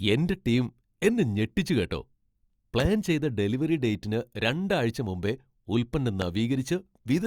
എന്റെ ടീം എന്നെ ഞെട്ടിച്ചു, കേട്ടോ! പ്ലാൻ ചെയ്ത ഡെലിവറി ഡേറ്റിന് രണ്ടാഴ്ച മുമ്പേ ഉൽപ്പന്നം നവീകരിച്ച്,